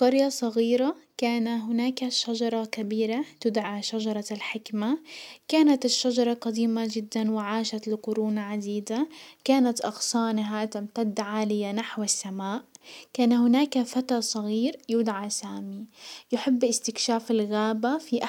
قرية صغيرة كان هناك شجرة كبيرة تدعى شجرة الحكمة. كانت الشجرة قديمة جدا وعاشت لقرون عديدة. كانت اغصانها تمتد عالية نحو السماء. كان هناك فتى صغير يدعى سامي يحب استكشاف الغابة، في